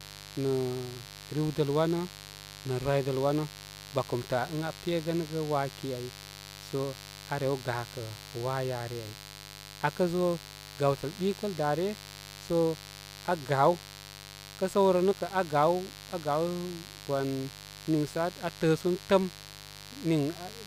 nə riw dəl wanə nə rwidəl wanə. Ba komta ən aa pe gənəgə waaki ai so aa rew gakə waa yari ai. Akə zo gawtəl ɓikəl da ryə, so aa gaw. Kə səw rə nə kə aa gaw aa gaw wan nii so aa təəsú təəm niŋ aa